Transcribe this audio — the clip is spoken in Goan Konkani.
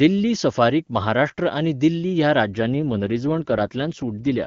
दिल्ली सफारीक महाराष्ट्र आनी दिल्ली ह्या राज्यांनी मनरिजवण करांतल्यान सुट दिल्या.